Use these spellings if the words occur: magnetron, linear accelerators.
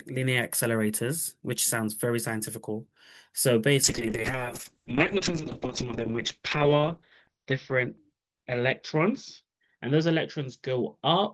linear accelerators, which sounds very scientifical. So basically, they have magnetrons at the bottom of them, which power different electrons, and those electrons go up